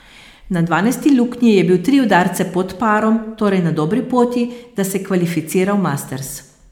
Na dvanajsti luknji je bil tri udarce pod parom, torej na dobri poti, da se kvalificira v Masters.